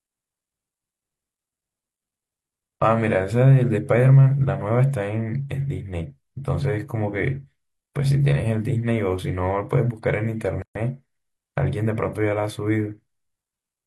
Ah, mira, esa del de Spider-Man, la nueva está en, en Disney. Entonces, como que, pues si tienes el Disney o si no, puedes buscar en internet. Alguien de pronto ya la ha subido.